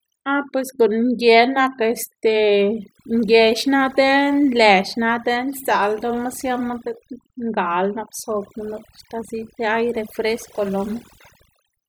Ah pues guꞌn ngë nak este ngë xna dën, nlë xna dën xdzaꞌl ldoꞌma siama diꞌt ngal nap zobma nup nap axta ziꞌd ti aire fresco loma.